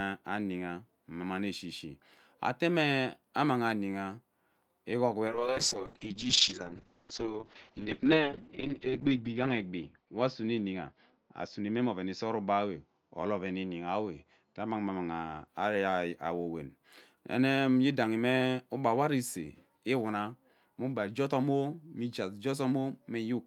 ayiha mma mamiani ishishi ate managhi ayiha igogowo ge soro ige ishi izan so inep nna egbi igha egbi we asue iyigha asume me mme oven isora ugbe ewe or oven iyigha ewe ke ammang me ayi awo owen yene yidahi mme ugba wari isee iwuna me ugba agee odoma me isee ege ozomo mme ye